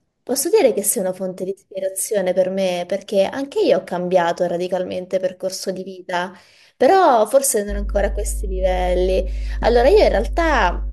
posso dire che sei una fonte di ispirazione per me, perché anche io ho cambiato radicalmente percorso di vita, però forse non ancora a questi livelli. Allora, io in realtà